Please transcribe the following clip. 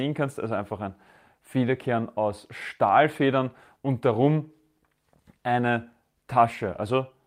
kannst, also einfach ein Federkern aus Stahlfedern und darum eine Tasche, also